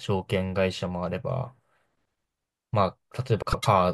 証券会社もあれば、まあ、例えばカード